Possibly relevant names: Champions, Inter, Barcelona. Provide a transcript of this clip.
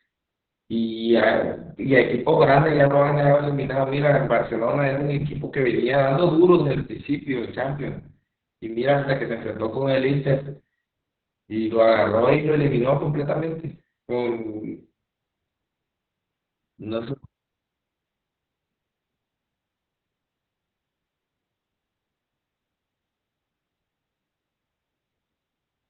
y, a- y a equipos grandes ya lo han dejado eliminado. Mira, el Barcelona era un equipo que venía dando duro desde el principio en Champions. Y mira, hasta que se enfrentó con el Inter y lo agarró y lo eliminó completamente. Con, no sé.